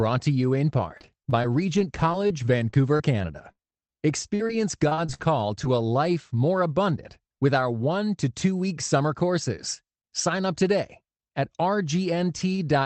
brought to you in part by Regent College, Vancouver, Canada. Experience God's call to a life more abundant with our one to two week summer courses. Sign up today at rgnt.net